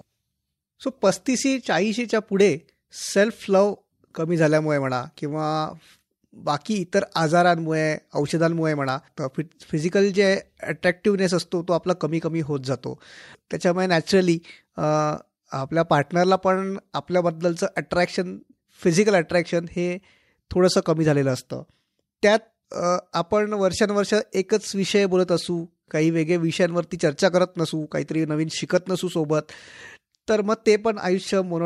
so पस्तीसी चाळीशीच्या पुढे self लव कमी झाल्यामुळे म्हणा किंवा बाकी इतर आजारांमुळे औषधांमुळे म्हणा तर फि फिजिकल जे अट्रॅक्टिवनेस असतो तो आपला कमी कमी होत जातो त्याच्यामुळे नॅचरली आपल्या पार्टनरला पण आपल्याबद्दलचं अट्रॅक्शन फिजिकल अट्रॅक्शन हे थोडंसं कमी झालेलं असतं त्यात आपण वर्षानुवर्ष एकच विषय बोलत असू काही वेगळ्या विषयांवरती चर्चा करत नसू काहीतरी नवीन शिकत नसू सोबत तर मग ते पण आयुष्य